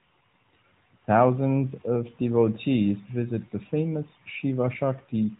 Thousands of devotees visit the famous Shiva Shakti